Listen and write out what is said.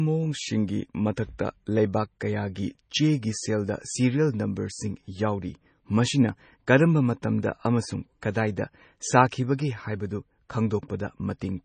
ꯃꯋꯣꯡꯁꯤꯡꯒꯤ ꯃꯊꯛꯇ ꯂꯩꯕꯥꯛ ꯀꯌꯥꯒꯤ ꯆꯦꯒꯤ ꯁꯦꯜꯗ ꯁꯤꯔꯦꯜ ꯅꯝꯕꯔꯁꯤꯡ ꯌꯥꯎꯔꯤ꯫ ꯃꯁꯤꯅ ꯀꯔꯝꯕ ꯃꯇꯝꯗ ꯑꯃꯁꯨꯡ ꯀꯗꯥꯏꯗ ꯁꯥꯈꯤꯕꯒꯦ ꯍꯥꯏꯕꯗꯨ ꯈꯪꯗꯣꯛꯄꯗ ꯃꯇꯦꯡ